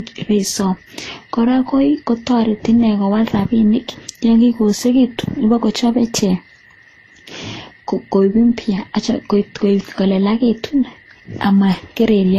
ibesom, kora koii kotoreti inee kowal rabinik, yoon kikoyosekiitu ibokochobe ichek koik impya kolelakitun amakererio